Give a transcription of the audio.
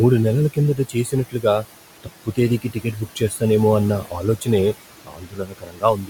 మూడు నెలల కిందట చేసినట్లుగా తప్పు తేదీకి టికెట్ బుక్ చేస్తానేమో అన్న ఆలోచనే ఆందోళనకరంగా ఉంది.